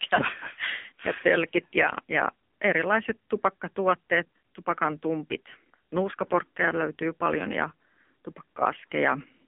ja, ja tölkit ja, ja erilaiset tupakkatuotteet, tupakan tumpit. Nuuskaporkkeja löytyy paljon ja tupakkaaskeja